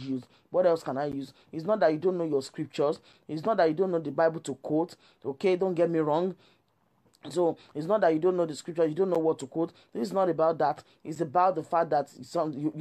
use? What else can I use? It's not that you don't know your scriptures. It's not that you don't know the Bible to quote. Okay, don't get me wrong. So it's not that you don't know the scripture, you don't know what to quote. This is not about that. It's about the fact that some you,